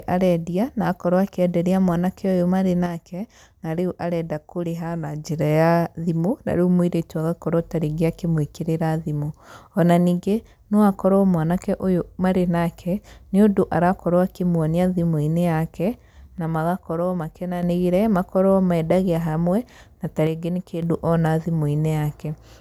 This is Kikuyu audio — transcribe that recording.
arendia, na akorwo akĩenderia mwanake ũyũ marĩ nake, na rĩu arenda kũrĩha na njĩra ya thimũ, na rĩu mũirĩtu agakorwo tarĩngĩ akĩmũĩkĩrĩra namba ya thimũ. Ona ningĩ no akorwo mwanake ũyũ marĩ nake, nĩ ũndũ arakorwo akĩmuonia thimũ-inĩ yake, na magakorwo makenanĩire, makorwo mendagia hamwe, na tarĩngĩ nĩ kĩndũ ona thimũ-inĩ yake.